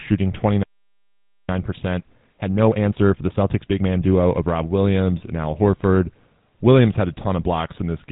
shooting 29% had no answer for the Celtics big man duo of Rob Williams and Al Horford. Williams had a ton of blocks in this